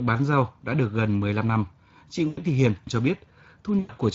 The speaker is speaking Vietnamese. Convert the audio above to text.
bán rau đã được gần 15 năm. Chị Nguyễn Thị Hiền cho biết thu nhập của